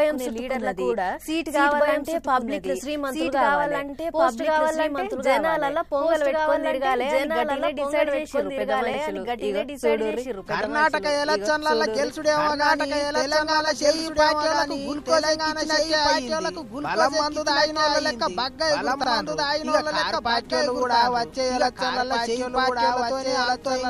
చెప్పుకునే లీడర్ల కూడా సీట్ భయం చుట్టుకున్నది సీట్ కావాలంటే పబ్లిక్లు శ్రీమంతులు కావాలి పోస్ట్ కావాలంటే జనాలల్లా పొంగలు పెట్టుకొని తిరగాలి అని గట్టిగానే డిసైడ్ చేసిర్రు పెద్ద మనుషులు ఇగో చూడుర్రి కర్ణాటక ఎలక్షన్లలో గెలుచుడేమో గాని తెలంగాణ చేయి పార్టీలకు గ్లూకోజ్ ఎక్కిచ్చినట్టే అయింది బలం మందు దాగినోళ్ళ లెక్క బగ్గ ఎగురుతాన్రు ఇక కార్ పార్టీలు కూడా వచ్చే ఎలక్షన్లలో చెయ్యి పార్టీలతోనే అంతో